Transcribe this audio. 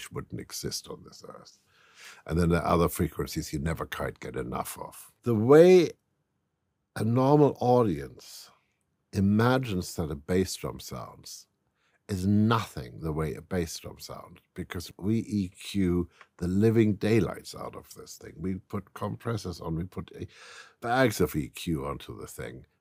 wouldn't exist on this earth. And then there are other frequencies you never quite get enough of. The way a normal audience imagines that a bass drum sounds is nothing the way a bass drum sound because we EQ the living daylights out of this thing. We put compressors on, we put eh, bags of EQ onto the thing,